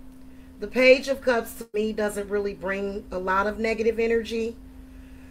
Page of Cups to me doesn't really bring a lot of negative energy.